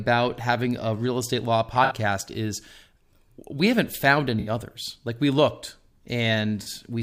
about having a real estate law podcast is we haven't found any others. Like we looked and we